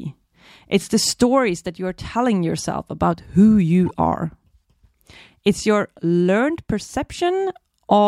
It's the stories that you are telling yourself about who you are. It's your learned perception